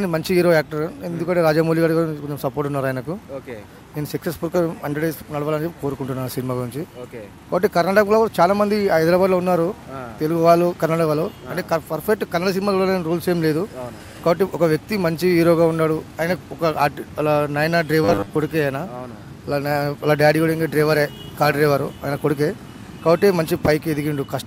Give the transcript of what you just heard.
మంచి hero actor ఎందుకంటే hmm. Rajamouli garu కొంచెం సపోర్ట్ ఉన్నారు ఆయనకు ఓకే నేను సక్సెస్ఫుల్గా హండ్రెడ్ డేస్ నడవాలని కోరుకుంటున్నాను సినిమా గురించి కాబట్టి కర్ణాటకలో చాలా మంది హైదరాబాద్లో ఉన్నారు తెలుగు వాళ్ళు కర్ణాటక వాళ్ళు అంటే పర్ఫెక్ట్ కన్నడ సినిమాలో రూల్స్ ఏం లేదు కాబట్టి ఒక వ్యక్తి మంచి హీరోగా ఉన్నాడు ఆయన ఒక అలా నాయన డ్రైవర్ కొడుకే ఆయన అలా డాడీ కూడా ఇంకా డ్రైవరే కార్ డ్రైవరు ఆయన కొడుకే కాబట్టి మంచి పైకి ఎదిగిండు